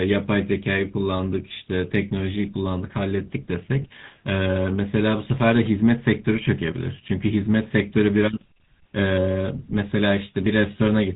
yapay zekayı kullandık, işte teknolojiyi kullandık, hallettik desek. E, mesela bu sefer de hizmet sektörü çökebilir. Çünkü hizmet sektörü biraz ee, mesela işte bir restorana